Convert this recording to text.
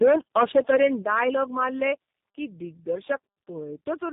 Heron अशे तरेन dialogue मारले की दिग्दर्शक पळयतच